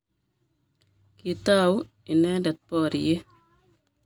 Kitau inendet boriet.